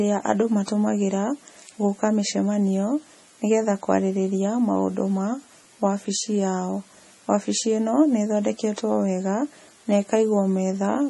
ĩrĩa andũ matũmagĩra gwĩka mĩcemanio, nĩ getha kwarĩrĩria maũndũ ma wabici yao. Wabici ĩno nĩ ĩthondeketwo wega na ĩkaigwo metha